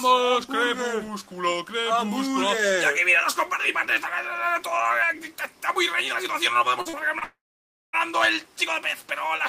¡Vamos, crepúsculo, crepúsculo! Y aquí mira, los compartimentos está, está muy reñida la situación, no podemos hacer nada. ganando el chico de pez, pero la